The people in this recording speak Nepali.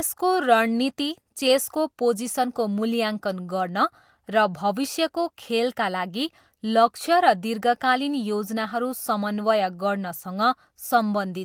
चेसको रणनीति चेसको पोजिसनको मूल्याङ्कन गर्न र भविष्यको खेलका लागि लक्ष्य र दीर्घकालीन योजनाहरू समन्वय गर्नसँग सम्बन्धित